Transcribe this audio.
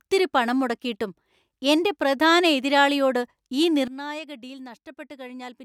ഒത്തിരി പണം മുടക്കീട്ടും എന്‍റെ പ്രധാന എതിരാളിയോട് ഈ നിർണായക ഡീല്‍ നഷ്ടപ്പെട്ടുകഴിഞ്ഞാൽ